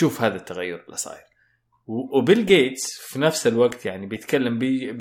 شوف هذا التغير اللي صاير وبيل جيتس في نفس الوقت يعني بيتكلم بي